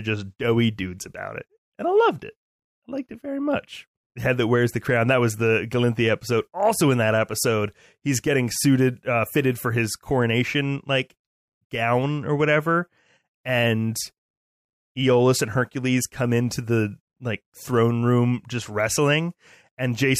just doughy dudes about it. And I loved it. I liked it very much. The head that wears the crown. That was the Galinthi episode. Also in that episode, he's getting suited, uh, fitted for his coronation like gown or whatever, and Iolaus and Hercules come into the like throne room just wrestling, and Jason